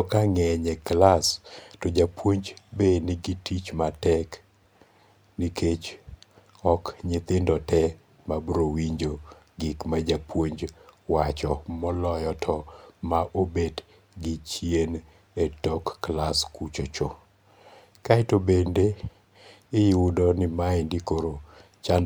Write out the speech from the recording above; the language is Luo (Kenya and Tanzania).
moko ka nge'ny e klas to japuonj be nigi tich matek nikech ok nyithindo te ma browinjo gik ma japuonj wacho te, moloyo to ma obet gi chien tok klas kuchocho, kaeto bende iyudo ni maendi koro